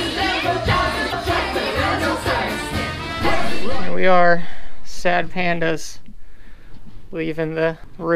we are, sad pandas, leaving the